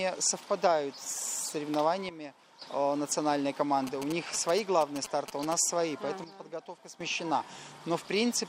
совпадают с соревнованиями национальной команды. У них свои главные старты, у нас свои, поэтому ага. подготовка смещена. Но в принципе,